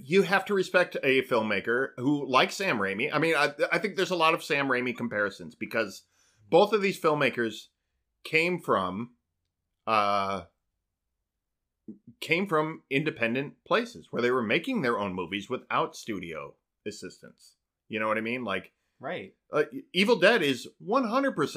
you have to respect a filmmaker who, like Sam Raimi. I mean, I, I think there's a lot of Sam Raimi comparisons because both of these filmmakers came from, uh, came from independent places where they were making their own movies without studio assistance. You know what I mean? Like, right? Uh, Evil Dead is 100. percent